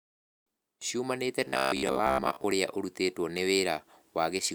Ciumanĩte na ũira wa ma ũrĩa ũrutĩtwo nĩ wĩra wa gĩcigo